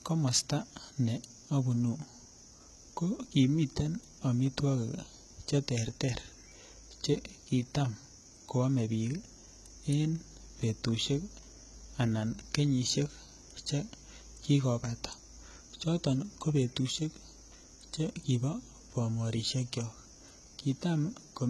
komosta ne abunu ko kimiten amitwogik Che terter Che kitam koame bik en keny en betusiek anan kenyisiek Che kikobata choton ko betusiek Che kibo bomorisiekyok kitam